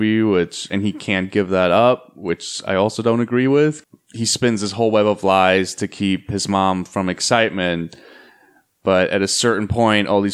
which and he can't give that up which i also don't agree with he spins his whole web of lies to keep his mom from excitement but at a certain point all these